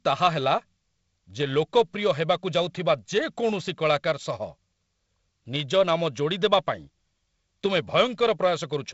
ତାହା ହେଲା, ଯେ ଲୋକପ୍ରିୟ ହେବାକୁ ଯାଉଥିବା ଯେକୌଣସି କଳାକାର ସହ ନିଜ ନାମ ଯୋଡ଼ିଦେବା ପାଇଁ ତୁମେ ଭୟଙ୍କର ପ୍ରୟାସ କରୁଛ।